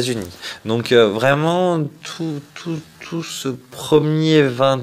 Donc euh, vraiment, tout, tout, ce premier